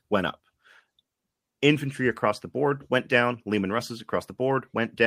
went up infantry across the board went down, Leman Russes across the board went